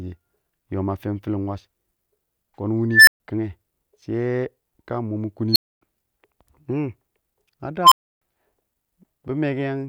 shɛ a yɔm a fɪlɪn wash, kɔn wini kɪngnɛ shɛ ka mɔ mɪ kʊn ɪng a bɪ mɛkiyɛn